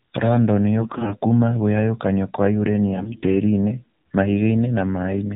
Radon yũkaga kuma gũgayũkanio kwa uranium tĩriinĩ, mahigainĩ na mainĩ.